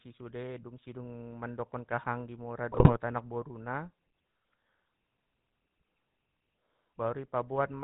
isi sude dung sidung mandokon kahanggi mora dohot anak boruna baru i paboatma